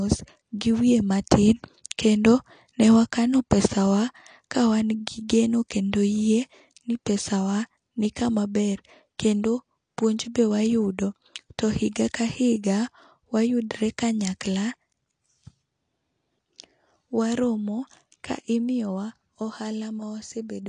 mos gi wiye matin kendo ne wakano pesa wa wan gi geno kendo yie ni pesa wa ni kama ber. kendo puonj be wayudo to higa ka higa wayudre kanyakla waromo to imiyo wa ohala ma wasebedo